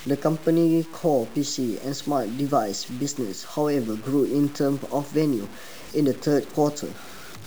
the company's core P C and smart device business however grew in term of revenue in the third quarter